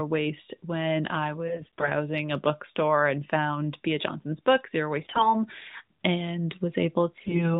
waste when I was browsing a bookstore and found Bea Johnson's book, Zero Waste Home, and was able to